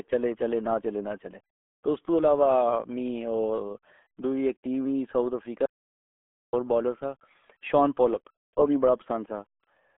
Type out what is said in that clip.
چلے چلے نا چلے نا چلے۔ استو علاوا می او دوئی اک ٹیم ای سؤتھ افریکہ ہور بؤلر سا شان پولک ۔او می بڑا پسند سا